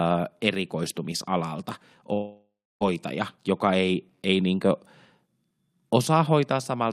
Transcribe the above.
erikoistumisalalta hoitaja, joka ei, ei niinkö osaa hoitaa samalla